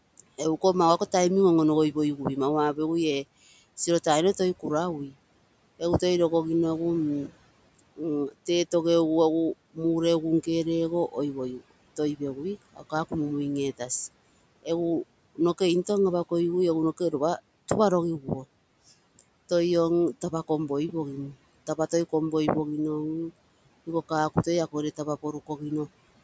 eguko mau ako time on-onogoipagigui, apogigui ee siro tainoro toi kuraui, egu toi rogogino egu tee togeugu, mureugu nkerego oipogigigui toipegui, ako kaku muming etasi egu noke into an-apakogigui, noke ropa tuparoguo, toio, tapa kompoi pogim, tapa, toi kompoipogino, ako toi akogere tapa porukogino